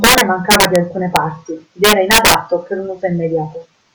motore mancava di alcune parti ed era inadatto per un uso immediato.